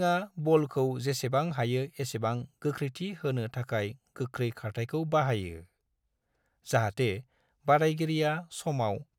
बलखौ जेसेबां हायो एसेबां गोख्रैथि होनो थाखाय गोख्रै खारथायखौ बाहायो, जाहाथे बादायगिरिया समाव